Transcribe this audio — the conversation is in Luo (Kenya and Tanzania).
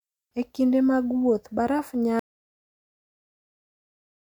E kinde mag wuoth, baraf nyalo